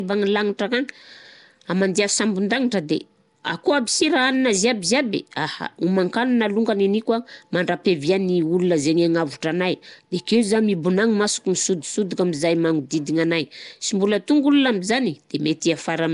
lanitra akagny amandià sambon-dagnitra akagny, akao aby si hanigna ziabiziaby. Aha! Homan-kanina alongany anio ka mandra-piavian'ny olona zay ande hagnavotra anahy, eke zah mibonagny maso misotisotika mizay magnodidigna ana; sy mbola tonga olona am'zany, de mety hiafara